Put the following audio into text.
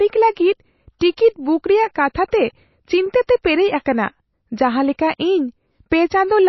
ᱛᱟᱹᱨᱤᱠᱷ ᱞᱟᱹᱜᱤᱫ ticket book ᱨᱮᱭᱟᱜ ᱠᱟᱛᱷᱟᱛᱮ ᱪᱤᱱᱛᱟᱹ ᱛᱮ ᱯᱮᱨᱮᱡ ᱟᱠᱟᱱᱟ ᱡᱟᱦᱟᱸᱞᱮᱠᱟ ᱤᱧ ᱓ ᱪᱟᱸᱫᱚ